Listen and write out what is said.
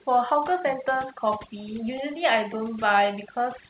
for hawker centres coffee usually I don't buy because